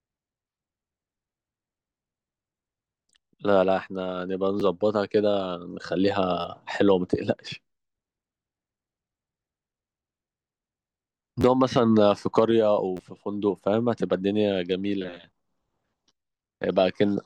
لا لا احنا نبقى نظبطها كده نخليها حلوه ما تقلقش نقعد مثلا في قرية أو في فندق فاهم هتبقى الدنيا جميلة هيبقى كن